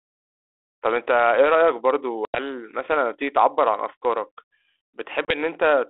طب انت ايه رأيك برضو هل مثلا لما بتيجي تعبر عن افكارك بتحب ان انت